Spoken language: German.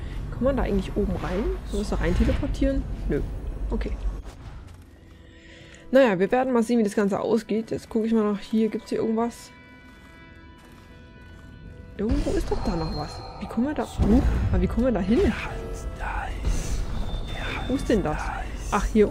Kann man da eigentlich oben rein? Kann man da rein teleportieren? Nö. Okay. Naja, wir werden mal sehen, wie das Ganze ausgeht. Jetzt gucke ich mal noch hier. Gibt es hier irgendwas? Irgendwo ist doch da noch was. Wie kommen wir da... Uh, wie kommen wir da hin? Wo ist denn das? Ach, hier